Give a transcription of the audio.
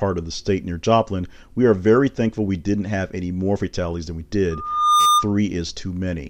part of the state near Joplin, "We are very thankful we didn't have any more fatalities than we did, but three is too many."